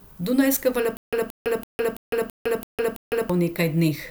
Dunajsko v nekaj dneh.